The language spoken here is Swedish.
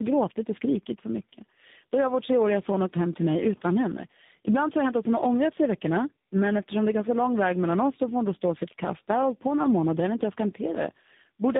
gråtit och skrikit så mycket. Då har vår treåriga son åkt hem till mig utan henne. Ibland så har det hänt att hon har ångrat sig i veckorna, men eftersom det är ganska lång väg mellan oss då får hon då stå sitt kast. Det här har hållit på några månader, jag vet inte hur jag ska hantera det. Borde